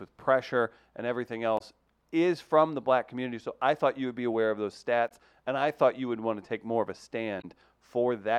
with pressure and everything else, is from the black community. So, I thought you would be aware of those stats, and I thought you would want to take more of a stand for that